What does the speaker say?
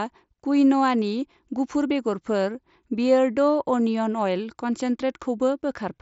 कुइन'आनि गुफुर बेगरफोर, बियेरड' अनिअन अइल कनसेन्ट्रेटखौबो बोखारफा।